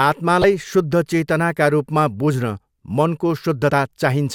आत्मालाई शुद्ध चेतनाका रूपमा बुझ्न मनको शुद्धता चाहिन्छ।